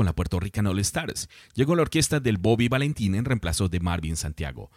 la Puerto Rican All Stars. Llegó a la orquesta del Bobby Valentín en reemplazo de Marvin Santiago.